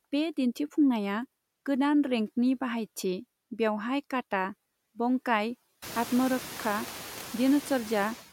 बे दिन्थिफुंनाया गोदान रेंकनि बाहायथि, बेवहाय काटा, बंकाई, आत्मरक्षा, दिनचर्या,